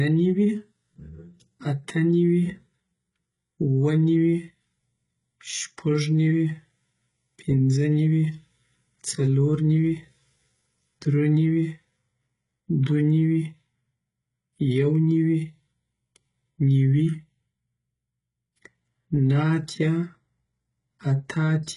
نه نوی اته نوی اوه نوی شپوږ نوی پنځه نوی څلور نوی درونوی دو نوی یو نوی نوی نه اتیا اته اتیا